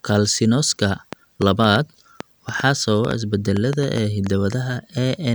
Chondrocalcinosika labad waxaa sababa isbeddellada (isbeddellada) ee hidda-wadaha